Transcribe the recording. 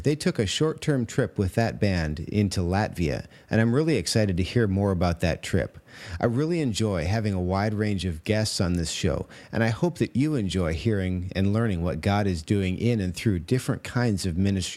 they took a short term trip with that band into Latvia, and I'm really excited to hear more about that trip. I really enjoy having a wide range of guests on this show, and I hope that you enjoy hearing and learning what God is doing in and through different kinds of ministries